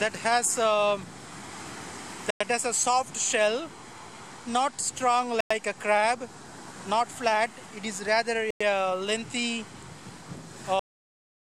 that has a, um, that has a soft shell, not strong like a crab, not flat. It is rather a lengthy um,